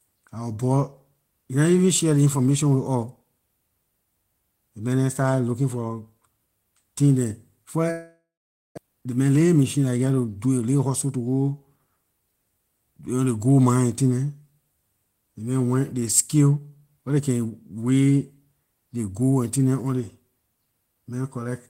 Our boy he nah even share ley information with us oh ley man dem started looking for thing dem first ley man lil machine dah he geh to go do his lil hustle to go on ley gold mine and tin dem ley man went ley scale wer can weight ley gold and tin dem on it ley man collect